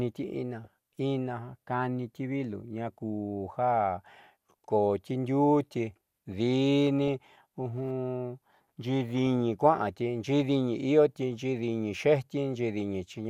ina kaaniti vilu akuja kooti ndiuti diini xiidi'iñi kua'ati xiidi'ininoti xiidi'iñi xeejti xiidi'iñi